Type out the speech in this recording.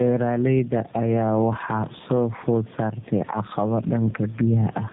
Beeralayda ayaa waxaa soo food saartay caqabado dhanka biyaha ah.